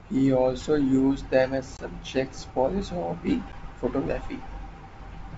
He also used them as subjects for his hobby, photography.